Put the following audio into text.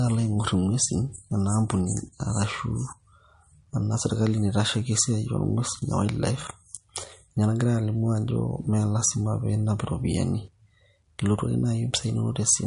alo aing'orr ing'uesin ena ampuni arashu ena sirkali naitasheki esiai oong'uesi e wildlife ninye nagira alimu ajo meelasima piinap iropiyiani ilotu ake naaji ompisai inonok tesimu